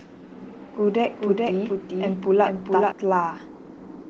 Gudeg Putih and Pulut